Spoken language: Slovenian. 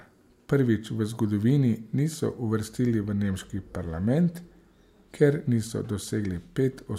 prvič v zgodovini niso uvrstili v nemški parlament, ker niso dosegli